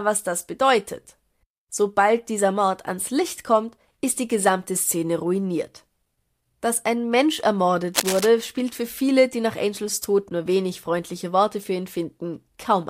was das bedeutet. Sobald dieser Mord ans Licht kommt, ist die gesamte Szene ruiniert. Dass ein Mensch ermordet wurde, spielt für viele, die nach Angels Tod nur wenig freundliche Worte für ihn finden, kaum